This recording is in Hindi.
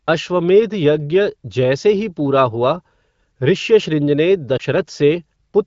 अश्वमेध यज्ञ जैसे ही पूरा हुआ, ऋश्यशृंज ने, दशरथ से,